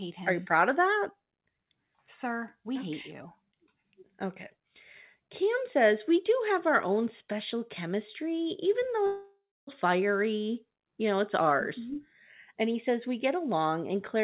hate him. Are you proud of that? sir, we okay. hate you. Okay. Cam says, We do have our own special chemistry, even though fiery. You know, it's ours. Mm-hmm. And he says, We get along. And Claire